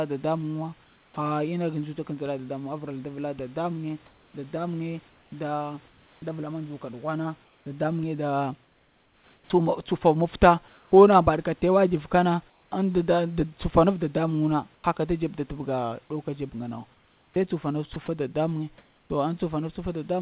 dada muŋ wa ha ina dzota k ndzeda dada muŋ wa avərel da vla dada muŋ ye, dadamuŋ ye da da vlama ndzoka ɗughwana dadamuŋ ye da tsu’ tsufa muwafta ko na mbaɗ ka t'e wa t;ve kana e tsufa naf dadamuŋ wu na ha ka da dzeb da tabga dow ka da dzeb ŋga na wo se tsufa naf tsufa dada muŋ we to ŋ tsufa-naf-tsufa dada